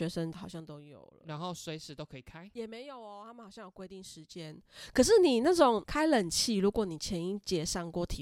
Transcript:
生好像都有。有，然后随时都可以开，也没有哦。他们好像有规定时间。可是你那种开冷气，如果你前一节上过体